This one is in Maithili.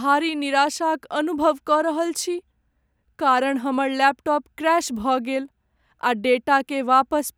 भारी निराशाक अनुभव कऽ रहल छी कारण हमर लैपटॉप क्रैश भऽ गेल आ डेटाकेँ वापस